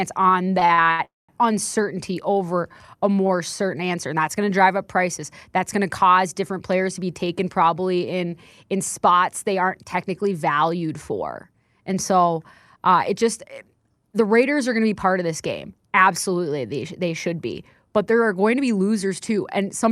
on that uncertainty over a more certain answer. And that's going to drive up prices. That's going to cause different players to be taken probably in in spots they aren't technically valued for. And so uh, it just the Raiders are going to be part of this game. Absolutely, they, sh- they should be but there are going to be losers too. And